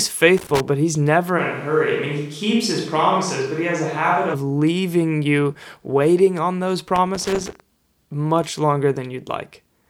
faithful, but he's never in a hurry. I mean, he keeps his promises, but he has a habit of leaving you waiting on those promises much longer than you'd like.